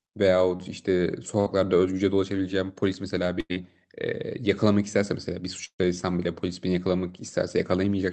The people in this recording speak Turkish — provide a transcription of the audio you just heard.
Veyahut işte sokaklarda özgürce dolaşabileceğim polis mesela beni e, yakalamak isterse mesela bir suça karışsam bile polis beni yakalamak isterse yakalayamayacak